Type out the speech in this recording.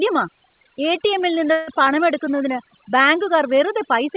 ശല്യമാ, എ.ടി.എമ്മി.ൽ നിന്ന് പണം എടുക്കുന്നതിന് ബാങ്കുകാർ വെറുതെ പൈസ